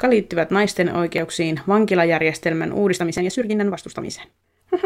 liittyvät naisten oikeuksiin, vankilajärjestelmän uudistamiseen ja syrjinnän vastustamiseen. Aha.